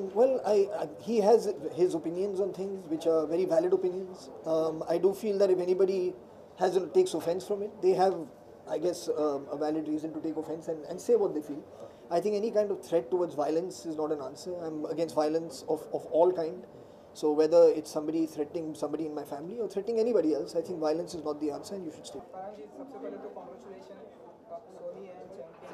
well, I, I, he has his opinions on things, which are very valid opinions. Um, I do feel that if anybody has takes offense from it, they have, I guess, um, a valid reason to take offense and, and say what they feel. I think any kind of threat towards violence is not an answer. I'm against violence of, of all kind. So whether it's somebody threatening somebody in my family or threatening anybody else, I think violence is not the answer and you should stay.